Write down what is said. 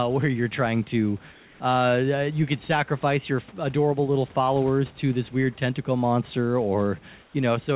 where you're trying to. Uh, uh you could sacrifice your adorable little followers to this weird tentacle monster or you know so